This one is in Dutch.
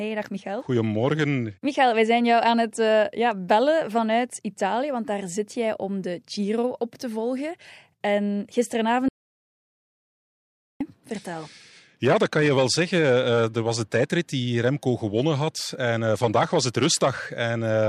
Hey, dag Michael. Goedemorgen. Michael, wij zijn jou aan het eh, ja, bellen vanuit Italië, want daar zit jij om de Giro op te volgen. En gisteravond Vertel. Ja, dat kan je wel zeggen. Eh, er was de tijdrit die Remco gewonnen had. En eh, vandaag was het rustdag. En